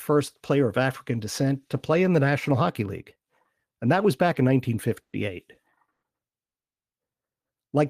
first player of African descent to play in the National Hockey League, and that was back in 1958. Like